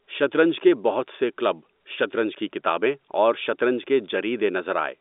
شطرنج کے بہت سے کلب، شطرنج کی کتابیں اور شطرنج کے جریدے نظر آئے۔